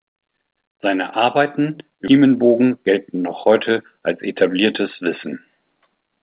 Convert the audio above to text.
Seine Arbeiten über Kiemenbogen gelten noch heute als etabliertes Wissen.